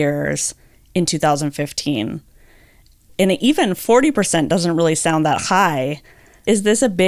years in 2015. And even 40% doesn't really sound that high. Is this a